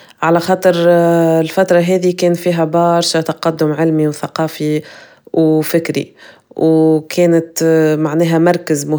على خاطر الفترة هاذي كان فيها بارشا تقدم علمي وثقافي وفكري وكانت معناها مركز